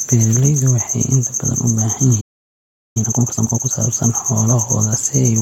Beeralaydu waxay inta badan u baahan yihiin aqoon farsamo oo ku saabsan xoolahooda si ay